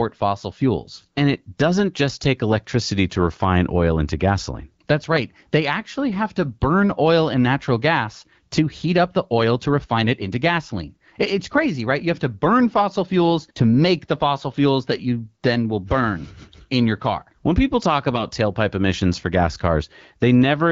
fossil fuels. And it doesn't just take electricity to refine oil into gasoline. That's right. They actually have to burn oil and natural gas to heat up the oil to refine it into gasoline. It's crazy, right? You have to burn fossil fuels to make the fossil fuels that you then will burn in your car. When people talk about tailpipe emissions for gas cars, they never